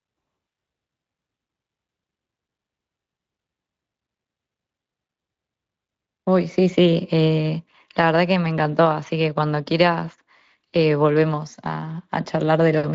Uy, sí, sí, eh, la verdad que me encantó, así que cuando quieras eh, volvemos a, a charlar de lo